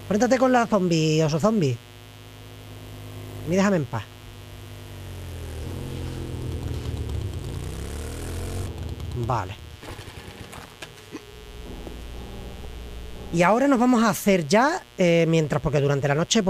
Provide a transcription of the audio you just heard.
Préntate con la zombie, oso zombie. Y déjame en paz. Vale. Y ahora nos vamos a hacer ya, eh, mientras, porque durante la noche,